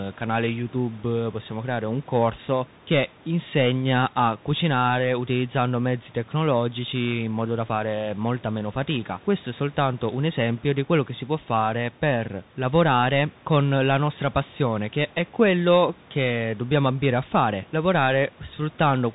canale YouTube, possiamo creare un corso che insegna a cucinare utilizzando mezzi tecnologici in modo da fare molta meno fatica. Questo è soltanto un esempio di quello che si può fare per lavorare con la nostra passione, che è quello che dobbiamo ambire a fare, lavorare sfruttando